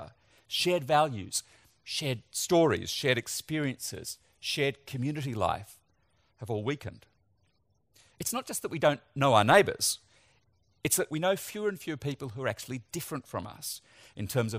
shared values, shared stories, shared experiences, shared community life have all weakened. It's not just that we don't know our neighbours, it's that we know fewer and fewer people who are actually different from us in terms of